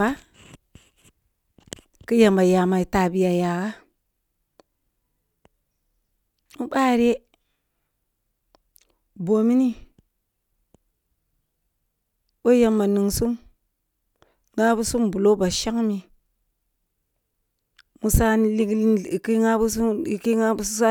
ba ki yamba ya ma tabiya yaga mu ɓari boh mini boh yamba ningsum, ngabisum mbulo bashsngme kin sani ligli ki ngabisum ki ngabisum kisu